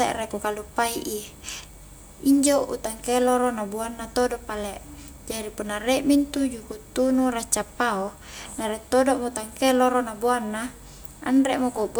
se're ku kallupai i injo utang keloro na buanna todo' pale jari puna rie mintu juku' tunu, racca pao v na rie todo' mo utang keloro na buanna anre mo ku